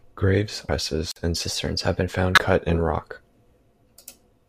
Graves, -presses, and cisterns have been found cut in rock.